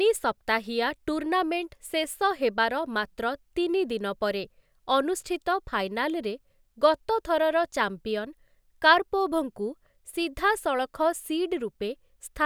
ସପ୍ତାହିଆ tournament ଶେଷ ହେବାର ମାତ୍ର ତିନି ଦିନ ପରେ, ଅନୁଷ୍ଠିତ ଫାଇନାଲରେ ଗତଥରର ଚାମ୍ପିଅନ୍ କାର୍ପୋଭଙ୍କୁ ସିଧାସଳଖ ସିଡ୍‌ ରୂପେ